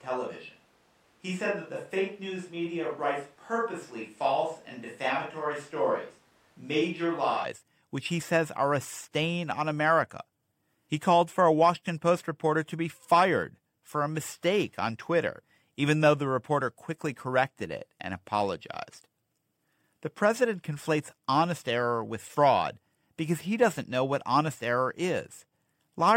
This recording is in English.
television. He said that the fake news media writes purposely false and defamatory stories, major lies, which he says are a stain on America. He called for a Washington Post reporter to be fired for a mistake on Twitter, even though the reporter quickly corrected it and apologized. The president conflates honest error with fraud because he doesn't know what honest error is. Liars